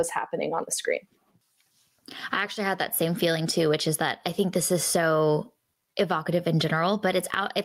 was happening on the screen. I actually had that same feeling too, which is that I think this is so evocative in general, but it's out